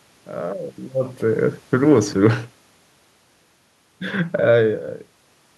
اه والله، فلوس فلوس ايوه